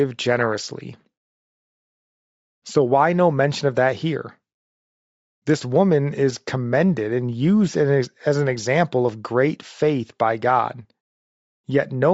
generously. So, why no mention of that here? This woman is commended and used as an example of great faith by God yet no